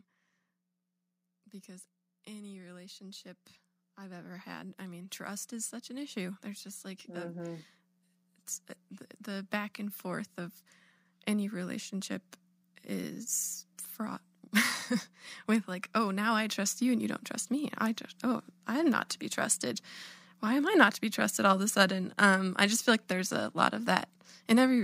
because any relationship I've ever had, I mean, trust is such an issue. There's just like mm-hmm. a it's uh, the, back and forth of any relationship is fraught with like, oh, now I trust you and you don't trust me. I just, oh, I am not to be trusted. Why am I not to be trusted all of a sudden? Um, I just feel like there's a lot of that in every